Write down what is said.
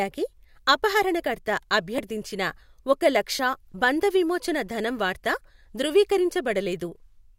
అలాగే, అపహరణకర్త అభ్యర్థించిన ఒక లక్షా బంధవిమోచన ధనం వార్త ధృవీకరించబడలేదు.